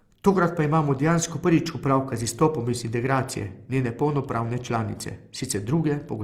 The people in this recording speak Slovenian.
Tokrat pa imamo dejansko prvič opravka z izstopom iz integracije njene polnopravne članice, sicer druge po